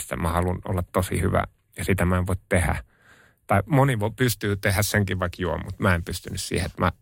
mistä mä haluan olla tosi hyvä ja sitä mä en voi tehdä. Tai moni voi, pystyy tehdä senkin vaikka juo, mutta mä en pystynyt siihen. Mä,